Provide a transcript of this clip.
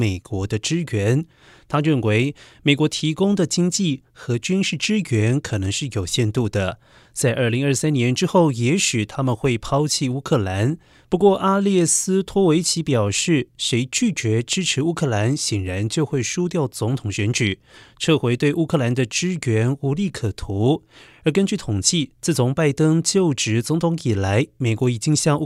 美国的支援。他认为，美国提供的经济和军事支援可能是有限度的，在2023年之后，也许他们会抛弃乌克兰。不过，阿列斯托维奇表示，谁拒绝支持乌克兰，显然就会输掉总统选举，撤回对乌克兰的支援无利可图。而根据统计，自从拜登就职总统以来，美国已经向乌